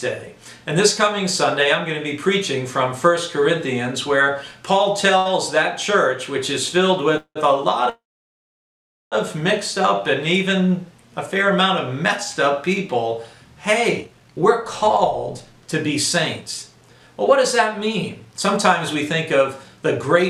Day. And this coming Sunday, I'm going to be preaching from 1 Corinthians, where Paul tells that church, which is filled with a lot of mixed up and even a fair amount of messed up people, hey, we're called to be saints. Well, what does that mean? Sometimes we think of the great